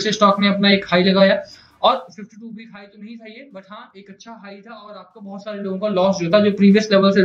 से स्टॉक ने अपना एक हाई लगाया और 52 वीक हाई तो नहीं था ये बट हाँ एक अच्छा हाई था और आपका बहुत सारे लोगों का लॉस जो था जो प्रीवियस लेवल से